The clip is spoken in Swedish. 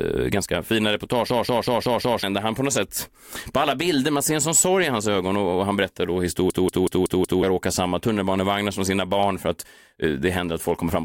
eh, ganska fina reportage där han på något sätt, på alla bilder, man ser en sån sorg i hans ögon och, och han berättar då historier vågar åka samma tunnelbanevagnar som sina barn för att eh, det händer att folk kommer fram